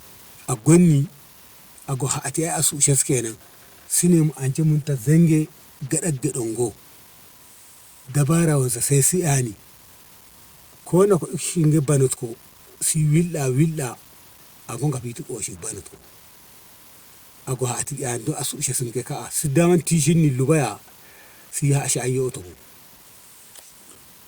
a gonni a go hatie e a shushensu kenan si nem ance mu tan zange gaɗak gadango dabara wanse sai su ani ko ka natko shinge banatko si wilɗa wilɗa a ko gafiti oshi bonatko ko a ko hati eni do shika a tishin ni lu baya shi yashi yo yoto bu.